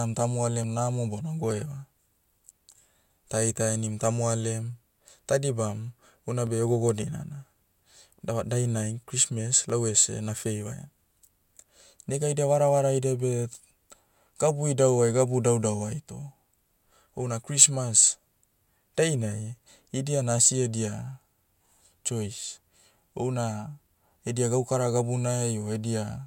ta moalem namo bona goeva. Ta heita henim ta moalem, ta dibam, una beh hegogo dinana. Dah- dainai christmas lau ese na feivaia. Negaida varavara haida beh, gabu idauai gabu daudauai toh, houna christmas, dainai, idia na asi edia, choice. Houna, edia gaukara gabunai o edia,